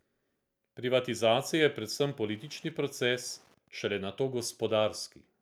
Privatizacija je predvsem politični proces, šele nato gospodarski.